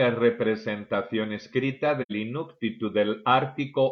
es representación escrita del inuktitut del ártico